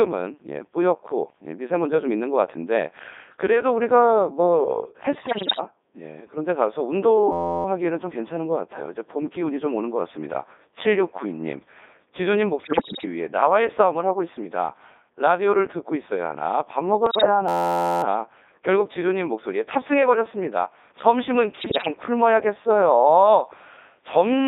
예, 뿌옇고 예, 미세먼지가 좀 있는 것 같은데 그래도 우리가 뭐 헬스장이나 예, 그런데 가서 운동하기에는 좀 괜찮은 것 같아요. 이제 봄 기운이 좀 오는 것 같습니다. 7692님, 지조님 목소리 듣기 위해 나와의 싸움을 하고 있습니다. 라디오를 듣고 있어야 하나, 밥 먹으러 가야 하나. 결국 지조님 목소리에 탑승해버렸습니다. 점심은 그냥 굶어야겠어요.